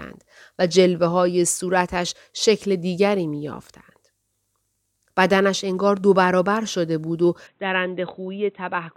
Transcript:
و جلوه های صورتش شکل دیگری میافتند. بدنش انگار دو برابر شده بود و در خویی